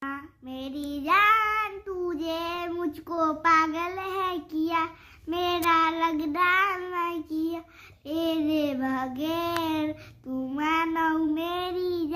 मेरी जान तुझे मुझको पागल है किया मेरा लगदान न किया तेरे बगैर तू मानो मेरी